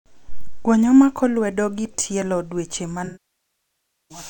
Gwonyo mako lwedo gi tielo dweche manok